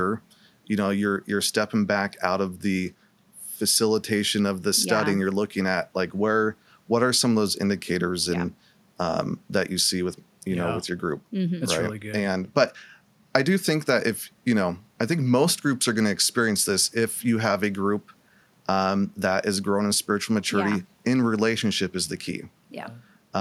you know, you're you're stepping back out of the facilitation of the study, and you're looking at like where what are some of those indicators and um, that you see with you know with your group. Mm-hmm. That's really good. And but I do think that if, you know, I think most groups are going to experience this if you have a group um, that is grown in spiritual maturity yeah. in relationship is the key. Yeah.